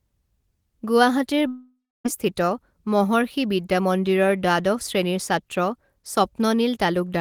গুৱাহাটীৰ বৰসজাইস্থিত মহৰ্ষি বিদ্যা মন্দিৰৰ দ্বাদশ শ্ৰেণীৰ ছাত্ৰ স্বপ্ননীল তালুকদাৰৰ